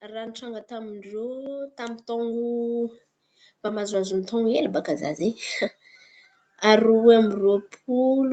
raha nitranga tamin-drô tamin’ny tôn̈o mba nahazohazo tôn̈o hely baka za izen̈y aro ambin’ny roam-polo